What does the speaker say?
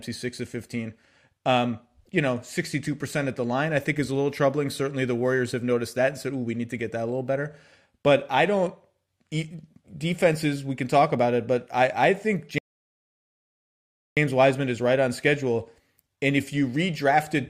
He's six of 15. Um, you know, 62% at the line, I think is a little troubling. Certainly the Warriors have noticed that and said, ooh, we need to get that a little better. But I don't, defenses, we can talk about it, but I, I think James Wiseman is right on schedule. And if you redrafted